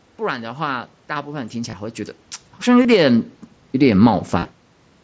不然的话，大部分人听起来会觉得好像有点有点冒犯，